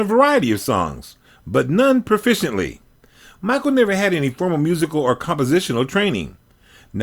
a variety of songs, but none proficiently. Michael never had any formal musical or compositional training.